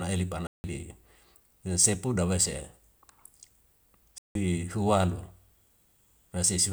eli pana eli sepu dawese si hualu, esi si